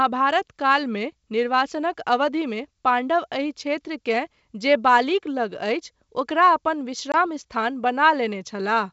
महाभारत कालमे, निर्वासनक अवधिमे पाण्डव एहि क्षेत्रकेँ जे बालीक लग अछि, ओकरा अपन विश्राम स्थान बना लेने छलाह।